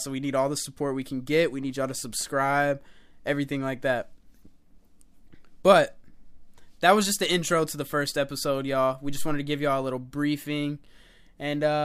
So we need all the support we can get. We need y'all to subscribe, everything like that. But that was just the intro to the first episode, y'all. We just wanted to give y'all a little briefing. And uh